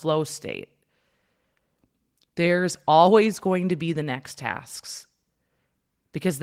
flow state. There's always going to be the next tasks because